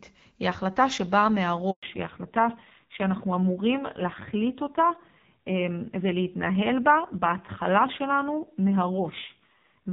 היא החלטה שבאה מהראש, היא החלטה שאנחנו אמורים להחליט אותה אמ, ולהתנהל בה בהתחלה שלנו מהראש